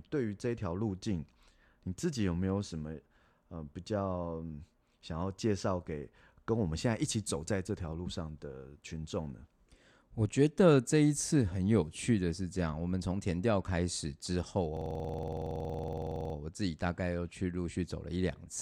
对于这条路径，你自己有没有什么呃比较？想要介绍给跟我们现在一起走在这条路上的群众呢？我觉得这一次很有趣的是这样，我们从田调开始之后，我自己大概又去陆续走了一两次